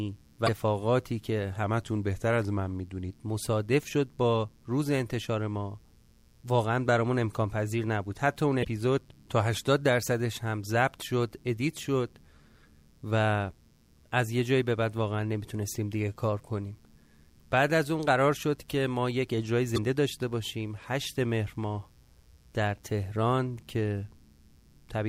و اتفاقاتی که همتون بهتر از من میدونید مصادف شد با روز انتشار ما واقعا برامون امکان پذیر نبود حتی اون اپیزود تا 80 درصدش هم ضبط شد ادیت شد و از یه جایی به بعد واقعا نمیتونستیم دیگه کار کنیم بعد از اون قرار شد که ما یک اجرای زنده داشته باشیم هشت مهر ماه در تهران که